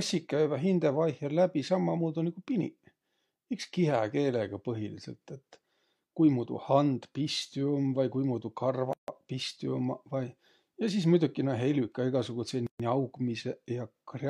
Kassiq käüväq hindävaihõl läbi sammamuudu nigu piniq. Iks kihäkeelega põhilidsõlt, et kuimuudu hand pistü um vai kuimuudu karvaq pistü ummaq vai. Ja sis muidokina helüq kah, egäsugudsõq njaugmisõq ja